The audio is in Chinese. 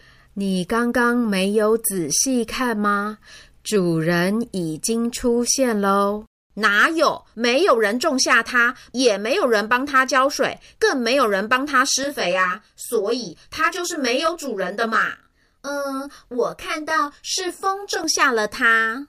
你刚刚没有仔细看吗？主人已经出现喽？哪有？没有人种下它，也没有人帮它浇水，更没有人帮它施肥啊，所以它就是没有主人的嘛。嗯，我看到是风种下了它，